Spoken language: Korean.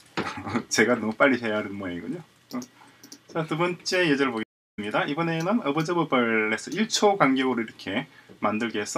제가 너무 빨리 해야 하는 모양이군요. 자, 두 번째 예제를 보겠습니다. 이번에는 어버저버벌에서 1초 간격으로 이렇게 만들기 해서